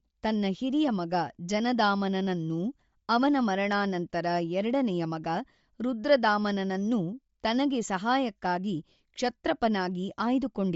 ತನ್ನ ಹಿರಿಯ ಮಗ ಜನದಾಮನನನ್ನೂ ಅವನ ಮರಣಾನಂತರ ಎರಡನೆಯ ಮಗ ರುದ್ರದಾಮನನನ್ನೂ ತನಗೆ ಸಹಾಯಕ್ಕಾಗಿ ಕ್ಷತ್ರಪನಾಗಿ ಆಯ್ದುಕೊಂಡಿದ್ದ.